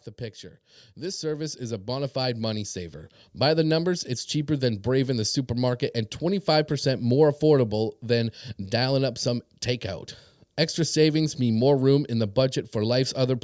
the picture. This service is a bona fide money saver. By the numbers, it's cheaper than braving the supermarket and 25% more affordable than dialing up some takeout. Extra savings mean more room in the budget for life's other